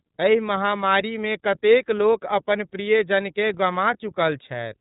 एहि महामारीमे कतेक लोक अपन प्रियजनकेँ गमा चुकल छथि।